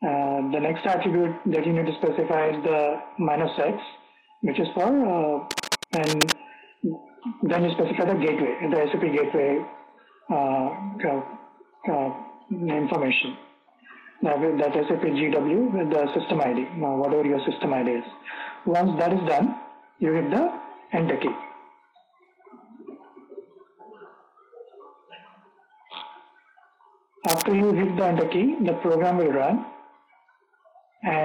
Uh, the next attribute that you need to specify is the minus x, which is for uh, and then you specify the gateway, the SAP gateway uh, uh, uh, information. Now with that SAP GW with the system ID, now whatever your system ID is. Once that is done, you hit the enter key. After you hit the enter key, the program will run